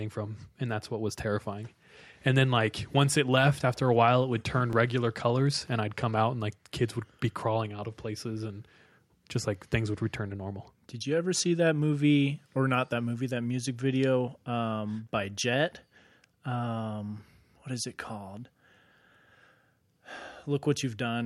from and that's what was terrifying. And then like once it left, after a while, it would turn regular colors, and I'd come out and like kids would be crawling out of places and just like things would return to normal. Did you ever see that movie or not that movie that music video um, by Jet? Um, what is it called? Look what you've done